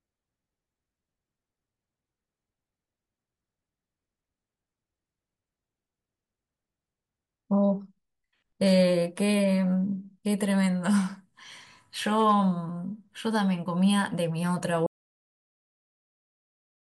Eh, qué, qué tremendo. Yo, mm, yo también comía de mi otra